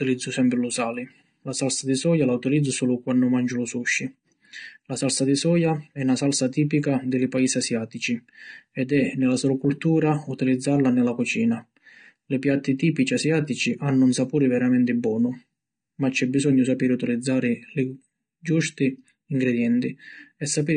utilizzu sempri lu sali. La salsa di soia la utilizzu sulu quannu manciu lu sushi. La salsa di soia è na salsa tipica di li paisi asiatici ed è ni la so cultura utilizzarla ni la cucina. Li piatti tipici asiatici hannu un sapuri veramenti bonu ma cè bisognu sapiri utilizzari li giusti ingredienti e sapiri